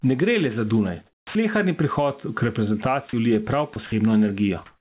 Ne gre le za Dunaj, sleherni prihod k reprezentanci vlije prav posebno energijo.